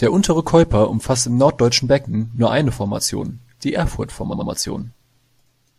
Der Untere Keuper umfasst im Norddeutschen Becken nur eine Formation, die Erfurt-Formation.